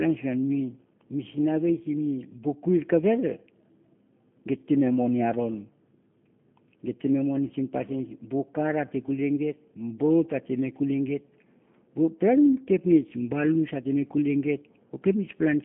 palan eksen sinah o. u bu quirkavell git tem no mon i aron. Git tem no moon sim bu pasin bu kar tem no kulei git mi boat tem no kulei bu palan kapnitch balus tem no kulei git. bu palan kapntich